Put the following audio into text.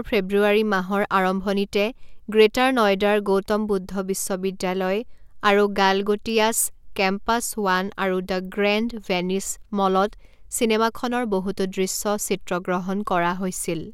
ফেব্ৰুৱাৰী মাহৰ আৰম্ভণিতে গ্ৰেটাৰ নয়ডাৰ গৌতম বুদ্ধ বিশ্ববিদ্যালয় আৰু গালগোটিয়াছ কেম্পাছ ৱান আৰু দ্য গ্ৰেণ্ড ভেনিছ মলত চিনেমাখনৰ বহুতো দৃশ্য চিত্ৰগ্ৰহণ কৰা হৈছিল।